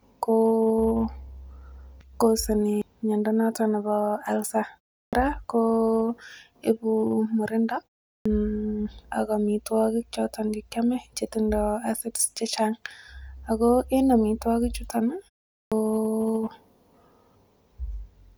ko koseni miondo noton nebo ulcer kora ko ibu murindo ak amitwogik choton chekiome chetindoo acids chechang ako en amitwogik chuton ih